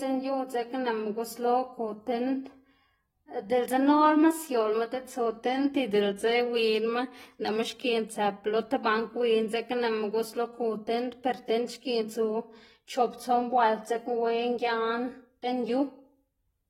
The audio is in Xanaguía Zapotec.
idzinn yu dzekna nëꞌma guslo ku tind diꞌltse noꞌlma sioꞌlma diꞌt tsu tind y diꞌltse winma nëꞌma xkiꞌn tsëp lo ti bank win dzekna nëꞌma guslo ku tind per tind xkiꞌn tsu chop tson bueld dzekna wen giaꞌn lën yu.